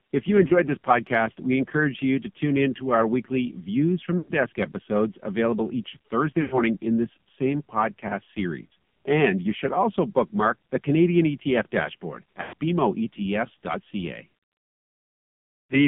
If you enjoyed this podcast, we encourage you to tune in to our weekly Views from Desk episodes available each Thursday morning in this same podcast series. And you should also bookmark the Canadian ETF dashboard at bmoetfs.ca. The